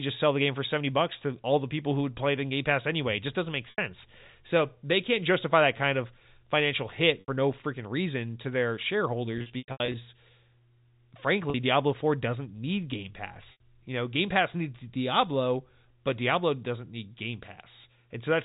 just sell the game for 70 bucks to all the people who would play it in Game Pass anyway. It just doesn't make sense. So they can't justify that kind of financial hit for no freaking reason to their shareholders because frankly Diablo 4 doesn't need Game Pass. You know, Game Pass needs Diablo, but Diablo doesn't need Game Pass. And so that's